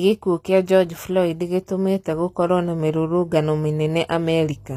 gikuo kia George Floyd gitũmite gũkorwo na mirũrũngano manene Amerika?